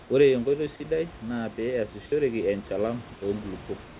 ore enkoitoi sidai naa pee eeasishoreki enchalan oo nkulupuok